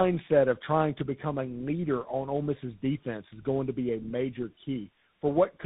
mindset of trying to become a leader on Ole Miss's defense is going to be a major key for what